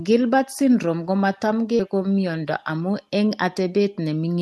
Gilbert syndrome komatam ko miondo amun eng' atebet nemingin